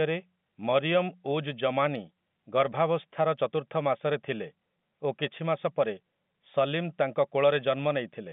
ମରିୟମ ଉଜ୍ ଜମାନୀ ଗର୍ଭାବସ୍ଥାର ଚତୁର୍ଥ ମାସରେ ଥିଲେ ଓ କିଛି ମାସ ପରେ ସଲିମ୍ ତାଙ୍କ କୋଳରେ ଜନ୍ମ ନେଇଥିଲେ ।